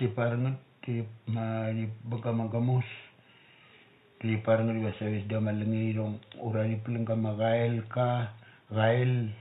ti par ngeth ma thi bung gama gamos, diva thi parngeth iva save sola chama lunge ithong ura thi plung gama chail ka ail.